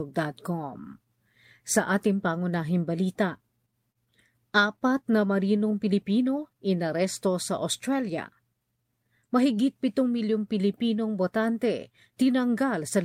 Tagalog.com. Sa ating pangunahing balita, apat na marinong Pilipino inaresto sa Australia. Mahigit 7 milyong Pilipinong botante tinanggal sa